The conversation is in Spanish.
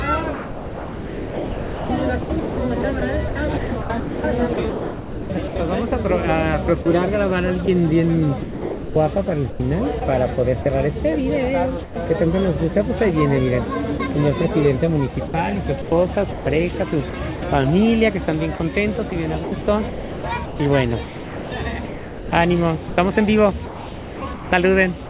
vamos a, procurar grabar a alguien bien guapa para el final, para poder cerrar este video que tanto nos gusta, pues ahí viene, miren, señor presidente municipal y su esposa, su pareja, su familia, que están bien contentos y bien a gusto. Y bueno, Ánimo, estamos en vivo. Saluden.